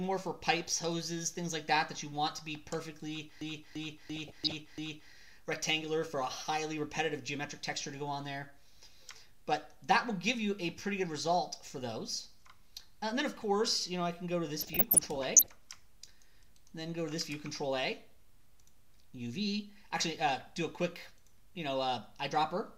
more for pipes, hoses, things like that that you want to be perfectly rectangular for a highly repetitive geometric texture to go on there. But that will give you a pretty good result for those. And then of course, you know, I can go to this view, Control A, then go to this view, Control A, UV, actually uh, do a quick, you know, uh, eyedropper,